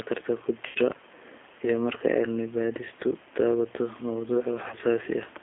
khatarta ku jira iyo marka cilmi-baadhistu taabato mawduucyo xasaasi ah.